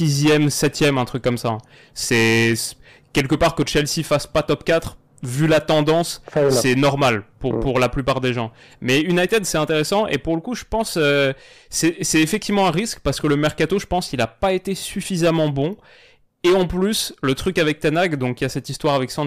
6ème, 7ème, un truc comme ça. Hein. C'est quelque part que Chelsea fasse pas top 4 vu la tendance, c'est normal mm. pour, la plupart des gens. Mais United, c'est intéressant et pour le coup, je pense euh, c'est effectivement un risque parce que le mercato, je pense, il n'a pas été suffisamment bon. Et en plus, le truc avec Tenag, donc il y a cette histoire avec Sancho,